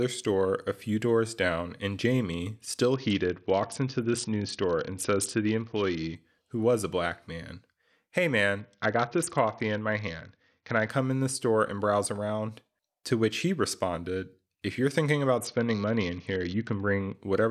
store a few doors down, and Jamie, still heated, walks into this new store and says to the employee, who was a black man, Hey man, I got this coffee in my hand. Can I come in the store and browse around? To which he responded, If you're thinking about spending money in here, you can bring whatever